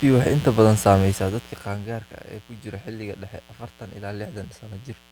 waxay inta badan saamaysaa dadka qaangaarka ah ee ku jira xilliga dhexe (afartan ilaa lihtan sano jir).